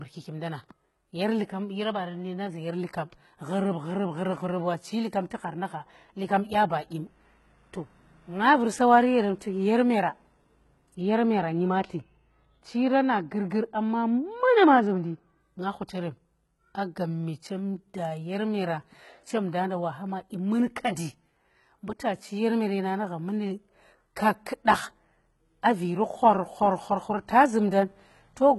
Kikim nda na yer likam yer barem lenda nga za yer likam ghurub ghurub wa chi likan tu ghar nu gha, likem dya ba dyim to nga vur sawari yerem tuk, yer meera, yer meera nyimatli, chira na gurgur amma muni ma zumndi nga khuterem a gammi chem da yer meera chem da nda waha ma dyi mun kandi mbu ta chi yer meera nang nu gha muni kakudakh a vivi khor khor khor ta zumndan to